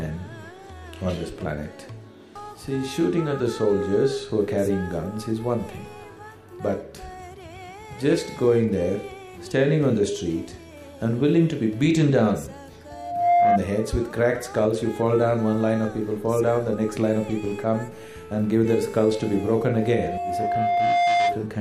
man on this planet. See, shooting at the soldiers who are carrying guns is one thing, but just going there, standing on the street, and willing to be beaten down on the heads with cracked skulls, you fall down, one line of people fall down, the next line of people come and give their skulls to be broken again, is a completely different kind